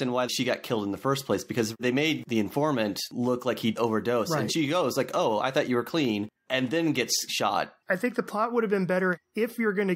why she got killed in the first place because they made the informant look like he'd overdosed. Right. And she goes, like, oh, I thought you were clean and then gets shot. I think the plot would have been better if you're going to